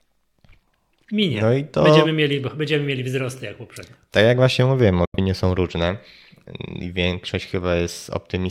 minie? No i to... Będziemy mieli, będziemy mieli wzrosty jak poprzednio. Tak jak właśnie mówiłem, opinie są różne i większość chyba jest optymistami,